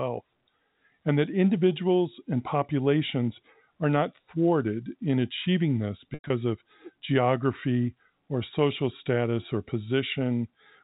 health, and that individuals and populations are not thwarted in achieving this because of geography or social status or position